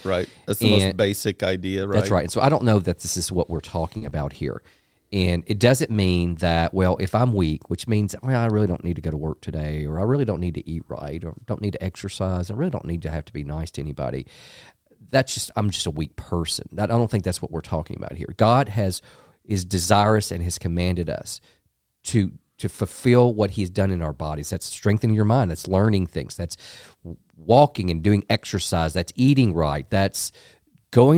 right. That's the and most basic idea, right? That's right. And so I don't know that this is what we're talking about here. And it doesn't mean that, well, if I'm weak, which means, well, oh, I really don't need to go to work today, or I really don't need to eat right, or don't need to exercise, I really don't need to have to be nice to anybody. That's just, I'm just a weak person. I don't think that's what we're talking about here. God has, is desirous and has commanded us to, to fulfill what he's done in our bodies. That's strengthening your mind. That's learning things. That's walking and doing exercise. That's eating right. That's going